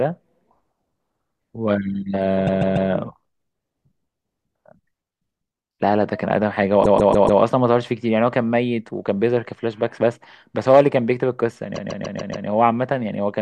كده و... لا لا ده كان اقدم حاجه هو اصلا ما ظهرش فيه كتير يعني هو كان ميت وكان بيظهر كفلاش باكس بس بس هو اللي كان بيكتب القصه يعني هو عامه يعني هو كان